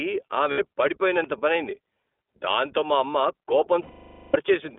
ఆమె పడిపోయినంత పనైంది, దాంతో మా అమ్మ కోపంతో అరిచేసింది.